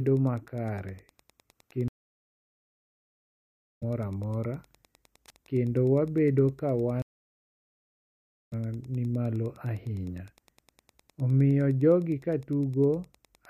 makare. Kendo moro amora. Kendo wabedo ka wan mani malo ahinya. Omiyo jogi ka tugo